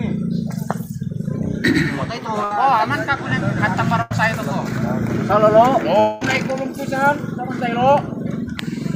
aman Oh,